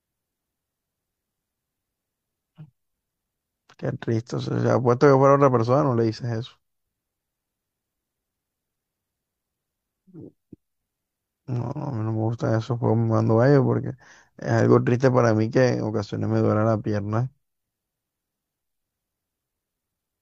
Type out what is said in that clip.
Qué triste. O sea, si apuesto que fuera otra persona, no le dices eso. No, no, a mí no me gustan esos juegos cuando vaya porque es algo triste para mí que en ocasiones me duela la pierna.